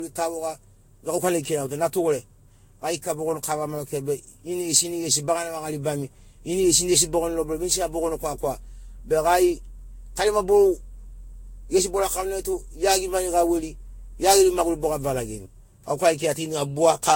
tavoga be gaukana gikragiato be natugore gai kika bogono kavama kika be inigesi inigesi bagana ribami ingesi inigesi bogono vei be mai gesina bogono kwakwa be gai tarima boru gesi borakau nai tu gia gimari gauveiri gia geri maguri bogabi vanagirini gauka gikirato iniga bua